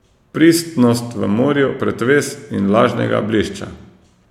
Pristnost v morju pretvez in lažnega blišča.